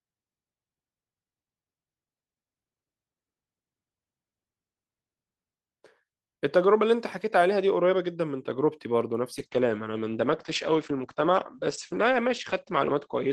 التجربة اللي انت حكيت عليها دي قريبة جدا من تجربتي برضو نفس الكلام انا ما اندمجتش قوي في المجتمع بس في النهاية ماشي خدت معلومات كويسة